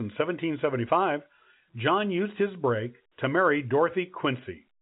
in 1775, John used his break to marry Dorothy Quincy,